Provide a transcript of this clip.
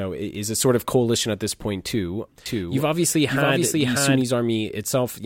know is a sort of coalition at this point too. You've obviously had the Sudan's army itself, you